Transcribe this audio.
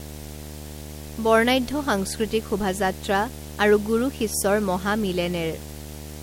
বৰ্ণাঢ্য সাংস্কৃতিক শোভাযাত্ৰা আৰু গুৰু শিষ্যৰ মহামিলেনেৰ